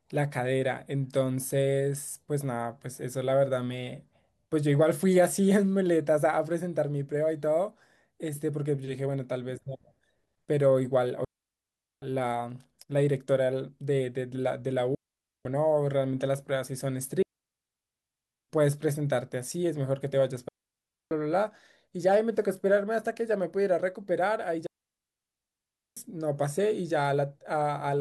la cadera. Entonces, pues nada, pues eso la verdad me, pues yo igual fui así en muletas a, a presentar mi prueba y todo, este, porque yo dije, bueno, tal vez... no pero igual, la, la directora del- de, de- de la, de la U no, realmente las pruebas sí son estrictas, puedes presentarte así, es mejor que te vayas para bla, bla, bla. Y ya ahí me tocó esperarme hasta que ya me pudiera recuperar, ahí ya no pasé y ya a la, a, a